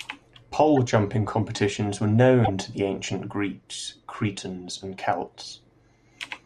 Pole jumping competitions were known to the ancient Greeks, Cretans and Celts.